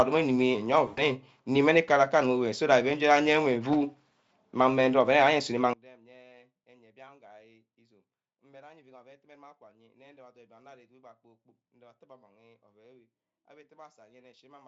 mmeh nimi nyea wor eh, nnimi ekana-kanam owen so that mfene mfu mmang meh ndube asunor imang meh dem eh eyia biagm gabeh isume inere ayen mmeh akwa eyen nne ndumo aduni ibreast anuck meh kpor-kpork ndowo atteh meh abangi ewe, abbeh itemeh asah meh geng agemj ishina ndem ma